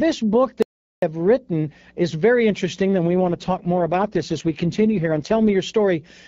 this book that have written is very interesting, and we want to talk more about this as we continue here on Tell Me Your Story: